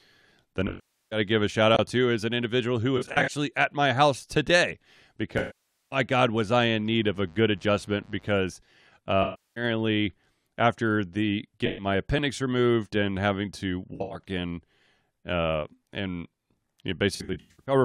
The to give a shout out to is an individual who is actually at my house today because, God, was I in need of a good adjustment because uh, apparently after the getting my appendix removed and having to walk and uh, and you basically just recover